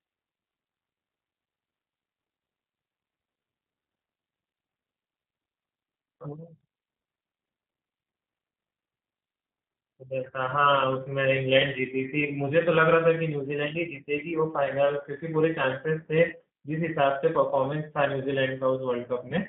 था हाँ उसमें इंग्लैंड जीती थी मुझे तो लग रहा था कि न्यूजीलैंड ही जीतेगी वो फाइनल क्योंकि पूरे चांसेस थे जिस हिसाब से परफॉर्मेंस था न्यूजीलैंड का उस वर्ल्ड कप में,